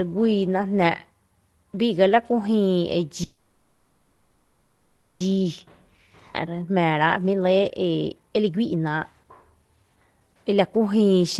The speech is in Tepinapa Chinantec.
guíiná’ jná’ biiga laku jïï edxii re jmⱥⱥ rá’ jmí’ lɇ e eli guíi’ náa’ elaku jïï